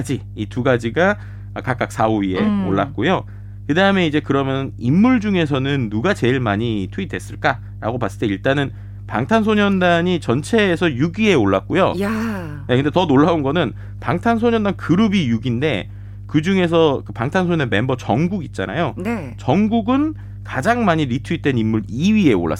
이 두 가지가 각각 4, 5위에 음. 올랐고요. 그 다음에 이제 그러면 인물 중에서는 누가 제일 많이 투입됐을까라고 봤을 때 일단은 방탄소년단이 전체에서 6위에 올랐고요. 야. 네, 근데 더 놀라운 거는 방탄소년단 그룹이 6위인데 그 중에서 그 방탄소년단 멤버 정국 있잖아요. 네. 정국은 가장 많이 리트윗된 인물 2위에